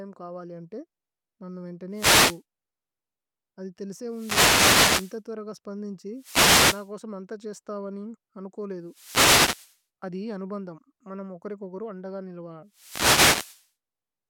കവലി ഏന നനു വേന്തി നേനേ അദുഗു।